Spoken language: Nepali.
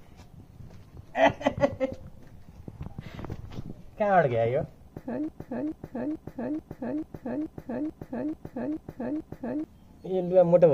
कहाँबाट गयो यो यो लुगा मोटो